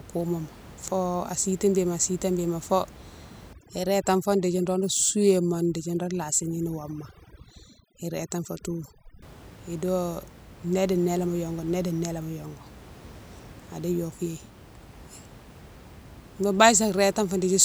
koumoma, asa foure dika koumoma fo a siti bima, asiti bima fo irétanfo dékdi nro souwéma dékdi nro lasini woma, irétanfo toudou ido nédi nélé mo yongou, nédi nélé mo yongou idi yo fou yéye. Go baye isa rétanfo dékdi